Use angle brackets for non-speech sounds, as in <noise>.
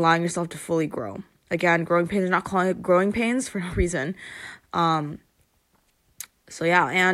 allowing yourself to fully grow. Again, growing pains are not calling it growing pains for <laughs> no reason. Um, so yeah, and